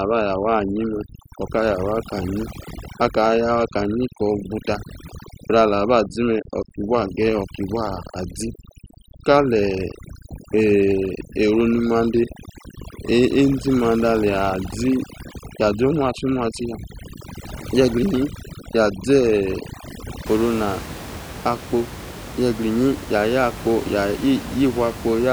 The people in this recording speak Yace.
ba yawa aka yime̱, oka yin. Ko̱buta oru alaba zi me̱ wubua ke̱ye̱ oki bua azi. Kali oru nimande, enzi mande aleyi zi, yazi omuasi omuasi ya. Yegra inyi yaya akpo inyi yaya akpo, yifu akpo,